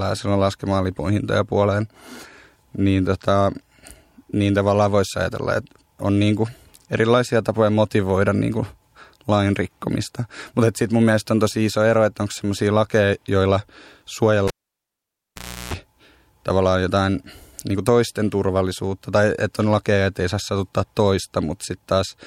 ja silloin laskemaan lipun hintoja puoleen. Niin tota, niin tavallaan voisi ajatella, että on niin kuin erilaisia tapoja motivoida niin kuin lain rikkomista. Mutta sitten mun mielestä on tosi iso ero, että onko sellaisia lakeja, joilla suojellaan tavallaan jotain niin kuin toisten turvallisuutta, tai että on lakeja, että ei saa satuttaa toista, mutta sitten taas